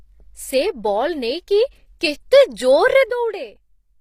ସେ ବଲ୍ ନେଇକି କେତେ ଜୋର୍‌ରେ ଦୌଡ଼େ!